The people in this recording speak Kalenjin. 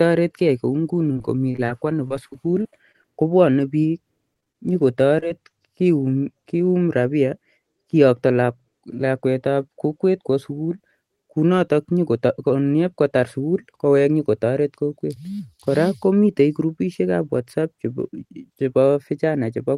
ketoretgee kou nguni ngomii lakwa nemii sukul kobwone bik nyokotoret kiyum rabiya kiyokto lakwetab kokwet kwo sukul kou noton nyoko nyokotar sukul kowek nyokotoret kokwet. Koraa komiten kurubishekab Whatsapp chebo vijana chebo